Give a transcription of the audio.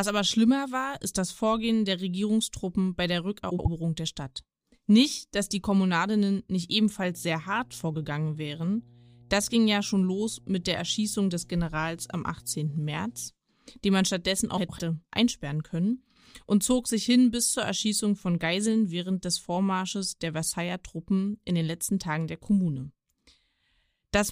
was aber schlimmer war, ist das Vorgehen der Regierungstruppen bei der Rückeroberung der Stadt. Nicht, dass die Kommunadinnen nicht ebenfalls sehr hart vorgegangen wären, das ging ja schon los mit der Erschießung des Generals am 18. März, die man stattdessen auch hätte einsperren können, und zog sich hin bis zur Erschießung von Geiseln während des Vormarsches der Versailler Truppen in den letzten Tagen der Kommune. Das